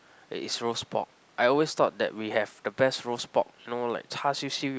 is roast pork I always thought that we have the best roast pork you know like char-siew siew-yoke